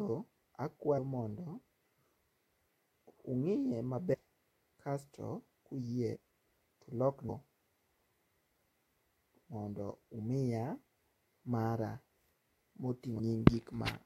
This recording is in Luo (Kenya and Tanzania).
akwayo mondo ung'iye maber kasto kuyie tulokna go mondo umiya mara moting'o nying gik